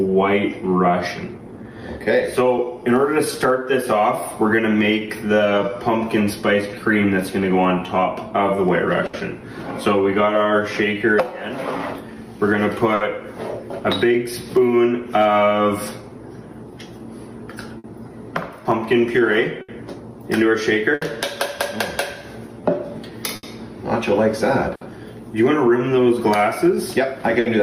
white Russian. Okay. So in order to start this off, we're gonna make the pumpkin spice cream that's gonna go on top of the white Russian. So we got our shaker again. We're gonna put a big spoon of pumpkin puree into our shaker. Oh. Nacho likes that. Do you want to rim those glasses? Yep, I can do